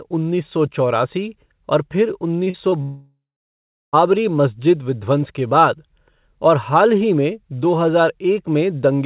उन्नीस सौ चौरासी और फिर उन्नीस सौ बाबरी मस्जिद विध्वंस के बाद और हाल ही में दो हजार एक में दंगे